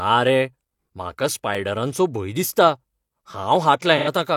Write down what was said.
ना रे! म्हाका स्पायडरांचो भंय दिसता. हांव हात लायना ताका.